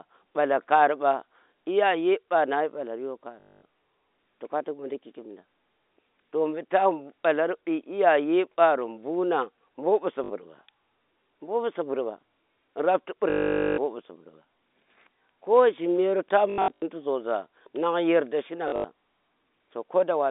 mbala kari mba iyaye mba nayi mbalar yo kari toka tuk mundi kikin dan to mbu ta mbu mbalar mbu iyyaye mbaro mbuna mboo mbu sibir mba mboo mbu sibir mba mbu rapti murti mboo mbu sibir mba, ko zhimero bu ta ma to tu ze za ngan yarda shina mba to